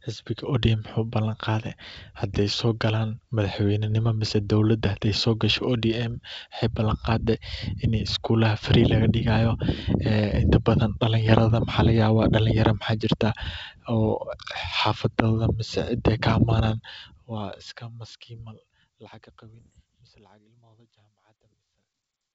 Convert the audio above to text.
Wuxuu balan qaade hadaay soo galaan in iskulaha raqiis laga digaayo, waxaa jira